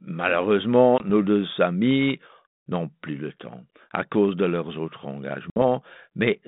Malheureusement, nos deux amis n'ont plus le temps à cause de leurs autres engagements, mais